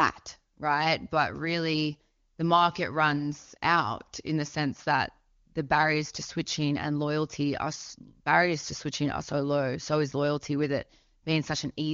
that, right? But really, the market runs out in the sense that the barriers to switching and loyalty are barriers to switching are so low. So is loyalty with it being such an